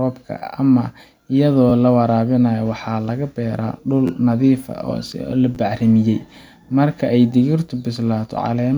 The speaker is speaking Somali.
roobka ama iyadoo la waraabiyo, waxaana laga beeraa dhul nadiif ah oo la bacrimiyey. Marka ay digirtu bislaato, caleemaha